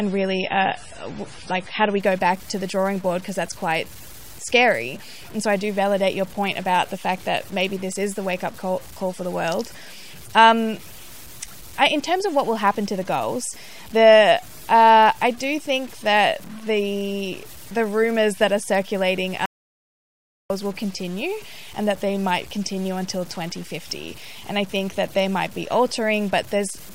and really, uh, like, how do we go back to the drawing board? Because that's quite scary. And so I do validate your point about the fact that maybe this is the wake up call, call for the world. Um, I, in terms of what will happen to the goals, the uh, I do think that the the rumors that are circulating are goals will continue and that they might continue until 2050 and i think that they might be altering but there's